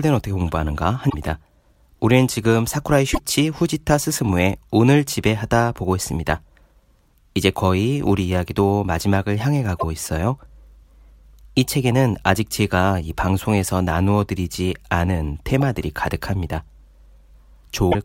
어떻게 공부하는가 한지우입니다. 우리는 지금 사쿠라이 쇼이치 후지타 스스무의 오늘 집에 하다 보고 있습니다. 이제 거의 우리 이야기도 마지막을 향해 가고 있어요. 이 책에는 아직 제가 이 방송에서 나누어 드리지 않은 테마들이 가득합니다. 좋은